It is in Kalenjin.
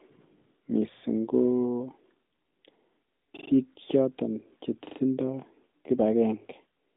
mising ko biik choton chetindoi kipagenge,